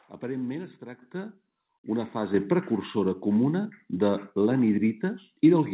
Aparentment, es tracta una fase precursora comuna de l'anhidrita i del